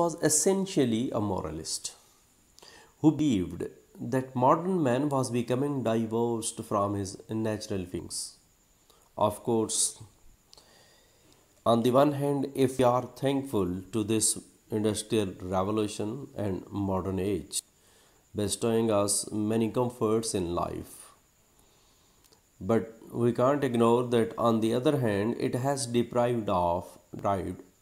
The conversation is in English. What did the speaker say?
was essentially a moralist who believed that modern man was becoming divorced from his natural feelings. Of course, on the one hand, if are thankful to this industrial revolution and modern age, bestowing us many comforts in life, but we can't ignore that on the other hand it has deprived of deprived